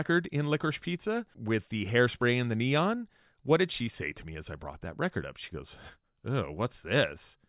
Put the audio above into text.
record in Licorice Pizza with the hairspray and the neon, what did she say to me as I brought that record up? She goes, Oh, what's this?